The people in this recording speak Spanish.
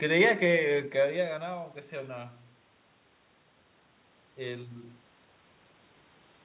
Creía que, que había ganado, aunque sea una El,